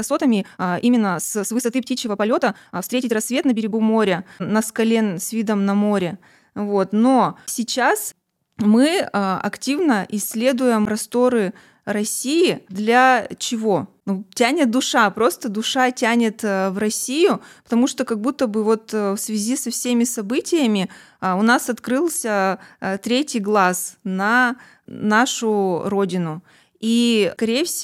красотами именно с, высоты птичьего полета, встретить рассвет на берегу моря, на скале с видом на море. Вот. Но сейчас мы активно исследуем просторы России для чего? Ну, тянет душа, просто душа тянет э, в Россию, потому что как будто бы вот э, в связи со всеми событиями а, у нас открылся э, третий глаз на нашу родину. И, скорее